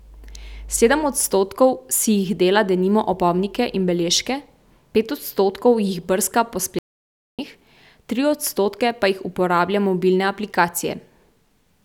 Sedem odstotkov si jih dela denimo opomnike in beležke, pet odstotkov jih brska po spletnih straneh, tri odstotke pa jih uporablja mobilne aplikacije.